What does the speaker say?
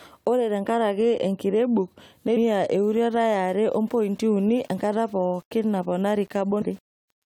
Ore tenkaraki enkirebuk neitumia euriata e are ompointi uni enkata pookin naponari kabon are.